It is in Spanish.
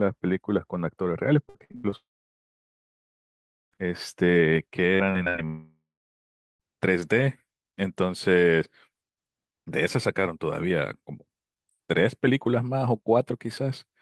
las películas con actores reales, porque incluso este, que eran en 3D. Entonces, de esas sacaron todavía como tres películas más o cuatro quizás,